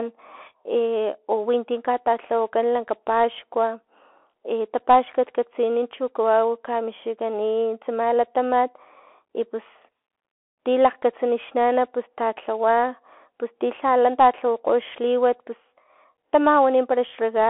owinti katalhawakan lanka paxkua tapaxkatkatsini chu kawau kamixkikani tsama latamat i pus, ti lakgkatsan xnana pus talhawa pus ti lhala talhawa xliwat, pus tamawani para xregalo